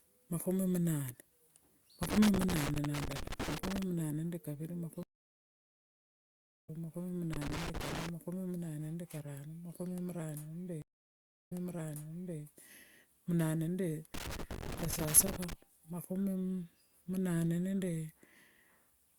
makhumi munane. Makhumi munane na ndala makhumi munane nde thiviri, makhumi makhumi munane nde thinne, makhumi munane nde thirano, makhumi munane nde makhumi munane nde kasasava, makhumi munane nde